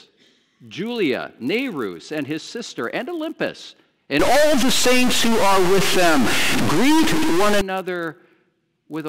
Julia, Nereus, and his sister, and Olympas, and all the saints who are with them. Greet one another with